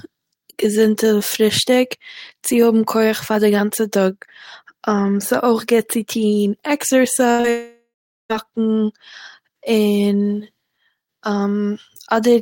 געזונטע פרישטיג, צו האבן כח פאר די גאנצע טאג, ס'איז אויך גוט צו טוהן עקסערסייז, וואקן אין אדער